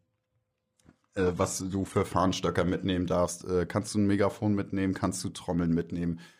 äh, was du für Fahnenstöcker mitnehmen darfst. Äh, kannst du ein Megafon mitnehmen? Kannst du Trommeln mitnehmen?